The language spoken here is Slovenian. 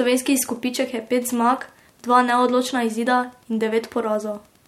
Slovenski izkupiček je pet zmag, dva neodločena izida in devet porazov.